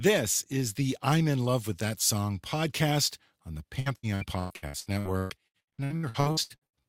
This is the I'm in love with that song podcast on the Pantheon Podcast Network, and I'm your host,